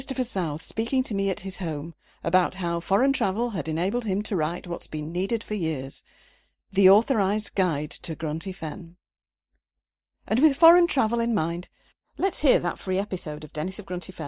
Christopher South speaking to me at his home about how foreign travel had enabled him to write what's been needed for years the Authorised Guide to Grunty Fen. And with foreign travel in mind, let's hear that free episode of Dennis of Grunty Fen